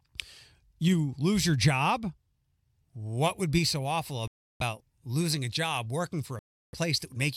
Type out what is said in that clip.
You lose your job. What would be so awful about losing a job working for a place that would make